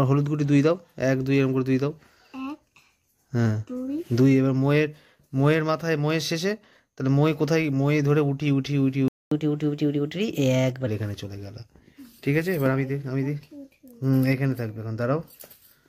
হলুদ গুটি দুই দাও এক দুই এরকম করে দুই দাও হ্যাঁ দুই এবার ময়ের ময়ের মাথায় ময়ের শেষে তাহলে মই কোথায় মই ধরে উঠি উঠি উঠি উঠি উঠি উঠি উঠি উঠি একবার এখানে চলে গেল ঠিক আছে এবার আমি দেখ আমি দেখ হুম এখানে থাকবে এখন দাঁড়াও